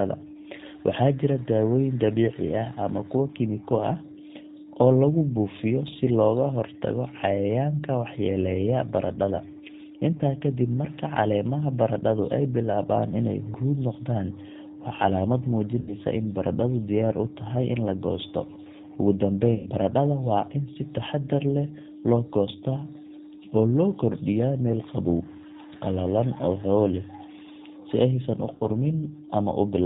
Waxaa jira dawooyin dabiici ah ama kuwo kiimiko ah oo lagu buufiyo si looga hortago cayayaanka waxyeelleeya baradhada. Intaa kadib, marka caleemaha baradhadu ay bilaabaan inay huruud noqdaan, waa calaamad muujinaysa in baradhadu diyaar u tahay in la goosto. Ugu dambayn, baradhada waa in si taxaddar leh loo goostaa oo loo kordhiyaa meel qabow, qalalan oo hawo leh si aysan u qudhmin ama u bilaabin.